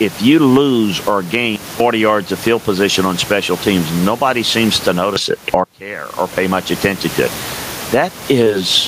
if you lose or gain 40 yards of field position on special teams, nobody seems to notice it or care or pay much attention to it. That is